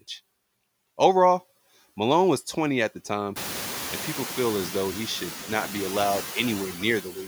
Overall, Malone was 20 at the time, and people feel as though he should not be allowed anywhere near the league.